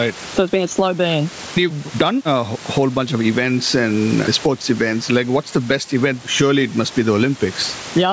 So it's been a slow burn. You've done a whole bunch of events and sports events. Like, what's the best event? Surely it must be the Olympics. Yep.